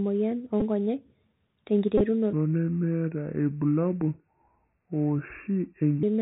emoyian oonkonyek tenkiterunoto nemeeta ilbulabul ooshi enkiminata